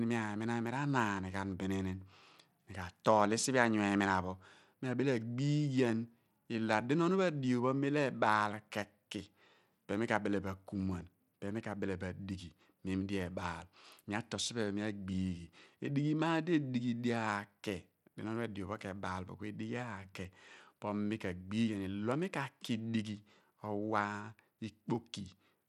aamna bin mi ra/anaanighan mi ka tol l siphe anyu eemina pho mi abie agbughian ilo adiphori pho adio pho mem lo ebaal ke ki ipe mi kable bo akumuan ipe mi ka bile bo adighi mem lo ebaal mi atol siphe pho agbighi edighi iyaar di edihi dio aake diphori pho adio pho k'ebaa bo ka edighi aake po mi kagbughian ilo mi ka ki dighi awa ikpoki di